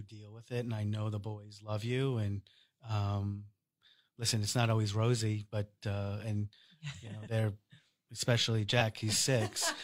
deal with it and i know the boys love you and um, listen it's not always rosy but uh, and you know they're especially jack he's six